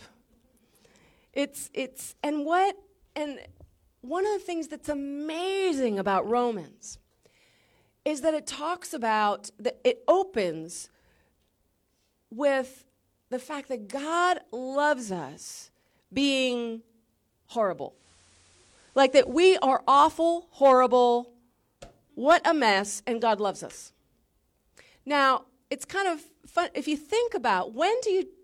It's it's and what and one of the things that's amazing about Romans is that it talks about, that it opens with the fact that God loves us being horrible. Like that we are awful, horrible, what a mess, and God loves us. Now, it's kind of fun. If you think about when do you